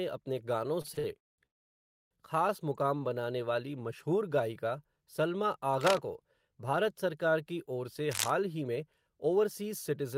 अपने गानों से, ख़ास मुक़ाम बनाने वाली मशहूर गायिका सलमा आग़ा को, भारत सरकार की ओर से हाल ही में, ओवरसीज़ सिटिज़न